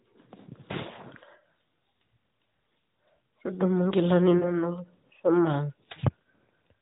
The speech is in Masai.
todumu nkilani inonok shomo ang